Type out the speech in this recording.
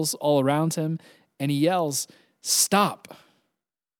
all around him, and he yells, "Stop!